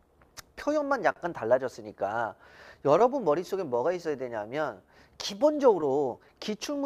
표현만 약간 달라졌으니까 여러분 머릿속에 뭐가 있어야 되냐면 기본적으로 기출문제